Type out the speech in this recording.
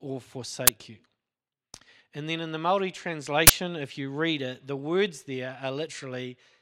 or forsake you. And then in the Maori translation, if you read it, the words there are literally